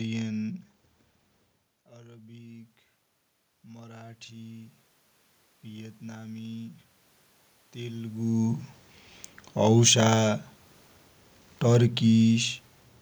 अरबिक, मराठी, भियतनामी, Telugu, Hausa, Turkish,